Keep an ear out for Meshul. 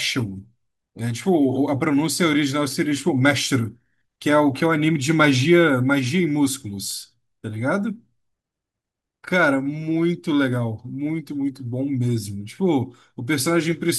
Meshul. É, tipo, o- a pronúncia original seria tipo Meshru, que é o que é o anime de magia, magia e músculos, tá ligado? Cara, muito legal. Muito, muito bom mesmo. Tipo, o personagem principal